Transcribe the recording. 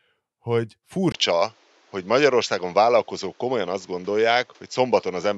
hogy furcsa, hogy Magyarországon vállalkozók komolyan azt gondolják, hogy szombaton az